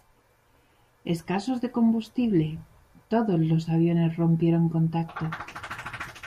Escasos de combustible, todos los aviones rompieron contacto.